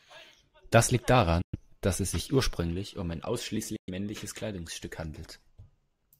Das liegt daran, dass es sich ursprünglich um ein ausschließlich „männliches“ Kleidungsstück handelt.